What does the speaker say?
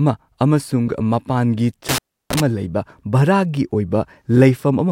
ꯑꯃ ꯑꯃꯁꯨꯡ ꯃꯄꯥꯟꯒꯤ ꯑꯃ ꯂꯩꯕ ꯚꯔꯥꯒꯤ ꯑꯣꯏꯕ ꯂꯩꯐꯝ ꯑꯃ